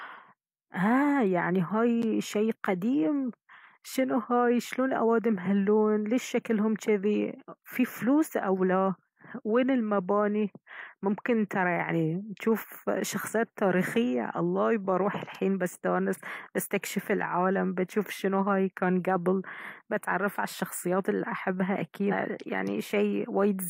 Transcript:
ها يعني هاي شي قديم شنو هاي شلون اوادم هلون ليش شكلهم جذي في فلوس او لا وين المباني ممكن ترى يعني تشوف شخصيات تاريخية الله باروح الحين استانس بستكشف العالم بتشوف شنو هاي كان قبل بتعرف على الشخصيات الي احبها اكين والله يعني شي وايد